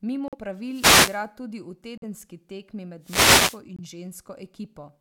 Mimo pravil igra tudi v tedenski tekmi med moško in žensko ekipo.